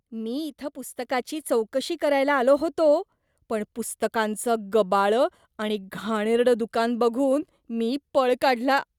मी इथं पुस्तकाची चौकशी करायला आलो होतो पण पुस्तकांचं गबाळं आणि घाणेरडं दुकान बघून मी पळ काढला.